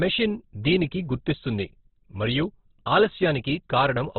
machine దీనికి గుర్తిస్తుంది మరియు ఆలస్యానికి కారణం